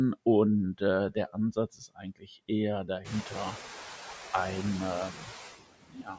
und äh, der Ansatz ist eigentlich eher dahinter ein, ähm, ja,